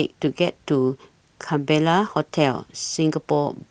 Take to get to Capella Hotel Singapore